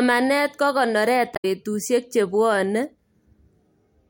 somanet kokonoret betusiek chepwoni